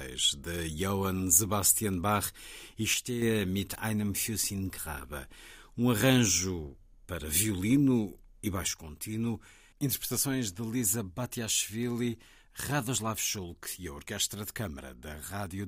de Johann Sebastian Bach e Stehe mit einem Füssin Grabe. Um arranjo para violino e baixo contínuo, interpretações de Lisa Batiashvili, Radoslav Schulk e a Orquestra de Câmara da Rádio